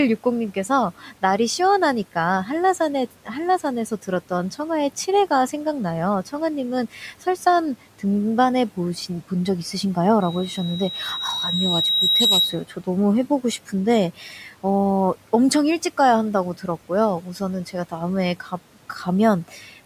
5160님께서 날이 시원하니까 한라산에 한라산에서 들었던 청하의 칠해가 생각나요. 청하님은 씨는 설산 등반해 보신 본 적 있으신가요? 라고 해주셨는데 아, 아니요 아직 못 해봤어요. 저 너무 해보고 싶은데 어 엄청 일찍 가야 한다고 들었고요. 우선은 제가 다음에 가, 가면